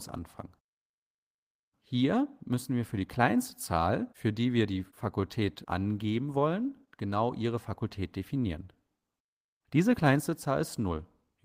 Rekursionsanfang. Hier müssen wir für die kleinste Zahl, für die wir die Fakultät angeben wollen, genau ihre Fakultät definieren. Diese kleinste Zahl ist 0. Wir